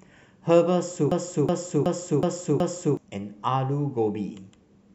Herbal Soup and Aloo Gobi